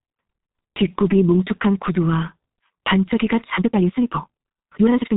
뒷굽이 뭉툭한 구두와 반짝이가 잔뜩 달린 슬리퍼, 요란한 색상의